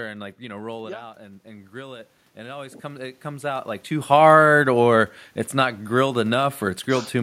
and like you know roll it out and, and grill it, and it always comes it comes out like too hard or it's not grilled enough or it's grilled too